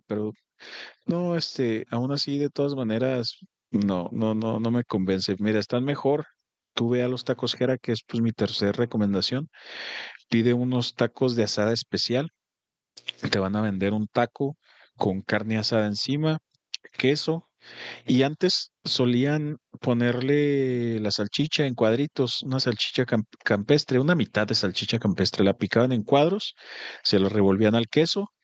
pero no, este, aún así, de todas maneras, no, no, no, no me convence. Mira, están mejor. Tú ve a los tacos Jera, que es pues mi tercera recomendación. Pide unos tacos de asada especial. Te van a vender un taco con carne asada encima, queso Y antes solían ponerle la salchicha en cuadritos, una salchicha cam- campestre, una mitad de salchicha campestre. La picaban en cuadros, se la revolvían al queso